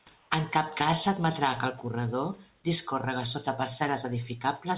En cap cas s'admetrà que el corredor discórrega sota parcel·les edificables